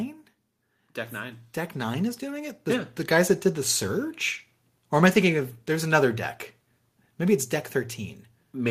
Deck Nine, Deck Nine is doing it. The, yeah. the guys that did the Surge, or am I thinking of? There's another deck. Maybe it's Deck Thirteen.